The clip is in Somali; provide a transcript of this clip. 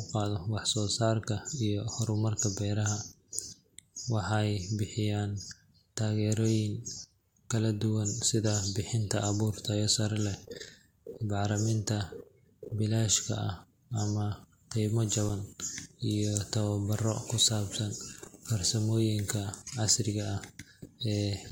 qaado wax soo saarka iyo horumarka beeraha. Waxay bixiyaan taageerooyin kala duwan sida bixinta abuur tayo sare leh, bacriminta bilaashka ah ama qiimo jaban, iyo tababaro ku saabsan farsamooyinka casriga ah ee